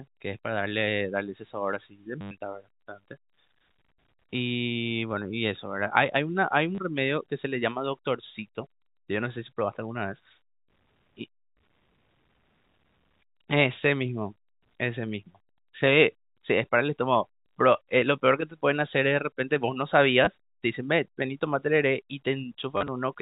Que es para darle, darle ese sabor así de menta, ¿verdad? Y bueno, y eso, ¿verdad? Hay, hay una, hay un remedio que se le llama doctorcito. Yo no sé si probaste alguna vez. Y ese mismo, ese mismo. Se, se es para el estómago. Pero eh, lo peor que te pueden hacer es de repente, vos no sabías, te dicen, ve, vení, tomate el heré", y te enchufan uno que